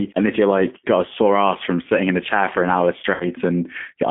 And if you're like got a sore ass from sitting in a chair for an hour straight and your